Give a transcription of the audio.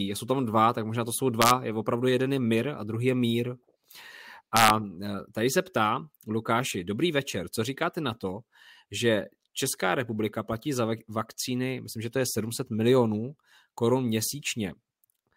Jsou tam dva, tak možná to jsou dva. Je opravdu jeden je Mir a druhý je Mír. A e, tady se ptá Lukáši, dobrý večer, co říkáte na to, že Česká republika platí za vakcíny, myslím, že to je 700 milionů korun měsíčně